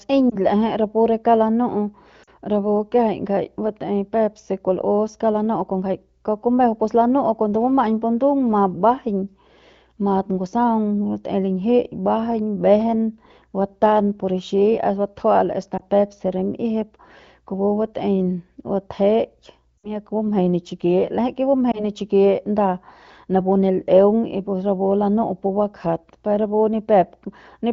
lats'eiñ l'eje rapu re kauk lanu'u rapu kiajai ngjai batei pep se kul'us kauk lanu'u ngjai kauk kumejeu pus lanu'u cuando buma'aiñ pu ndung ma mbajaiñ mat ngusaung batei linjiik y mbajai mbejen batan pu rixiñ as batuaja'al hasta pep se rim'iejep kupu bat'ei batejeik miak bumjeiñ ne chiki l'eje ke bumjeiñ ne chiki nda napu ne l'eung pus rapu lanu'u pu bakjat per rapu ni pep ni